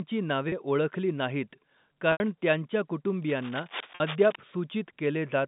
नावे ओळखली नाहीत, कारण त्यांच्या कुटुंबियांना अद्याप सूचित केले जात